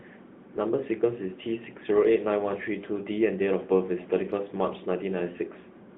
number sequence is T six zero eight nine one three two D and date of birth is thirty first March nineteen ninety six